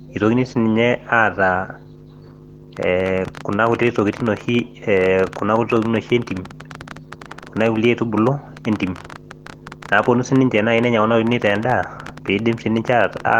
itokini sinye aata ee kuna kulie tokitin entim kuna aitubulu entim naponu ninche nenya kunatokitin aitaa endaa petumoki